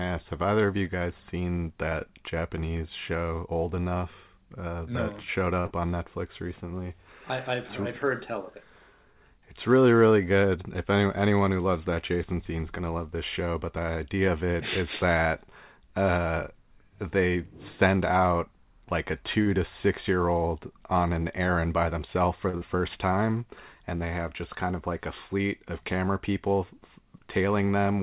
ask: Have either of you guys seen that Japanese show Old Enough uh, that no. showed up on Netflix recently? I, have I've heard tell of it. It's really, really good. If any, anyone who loves that Jason scene is going to love this show, but the idea of it is that uh, they send out like a two to six year old on an errand by themselves for the first time, and they have just kind of like a fleet of camera people f- tailing them